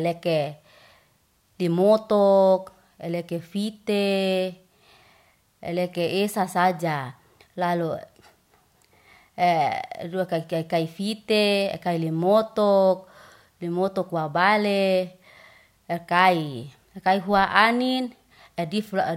eleke, timoto eleke fite, eleke esa saja. Lalu dokakai kite, kai lemoto. Lemotok wabale ef'kai, ef'kai fua anin adif la